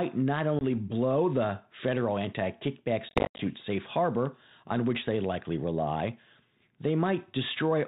not only blow the federal anti kickback statute safe harbor, on which they likely rely, they might destroy